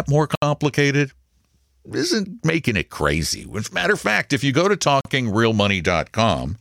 more complicated isn't making it crazy. As a matter of fact, if you go to talkingrealmoney.com,